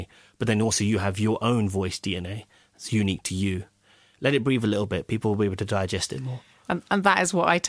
But then also you have your own voice DNA. It's unique to you. Let it breathe a little bit. People will be able to digest it more. And, and that is what I